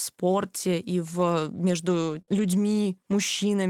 спорте и в, между людьми, мужчинами,